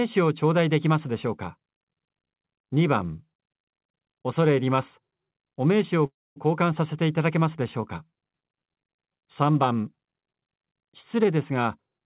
刺を頂戴できますでしょうか ?2 番恐れ入ります。お名刺を交換させていただけますでしょうか ?3 番失礼ですが、